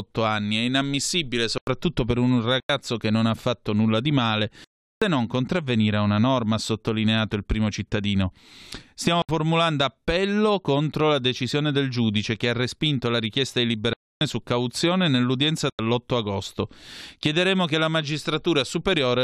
8 anni, è inammissibile soprattutto per un ragazzo che non ha fatto nulla di male se non contravvenire a una norma, ha sottolineato il primo cittadino. Stiamo formulando appello contro la decisione del giudice che ha respinto la richiesta di liberazione su cauzione nell'udienza dell'8 agosto. Chiederemo che la magistratura superiore